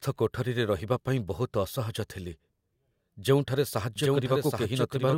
କୋଠରୀରେ ରହିବା ପାଇଁ ବହୁତ ଅସହଜ ଥିଲି, ଯେଉଁଠାରେ ସାହାଯ୍ୟ କରିବାକୁ କେହି ନଥିବାରୁ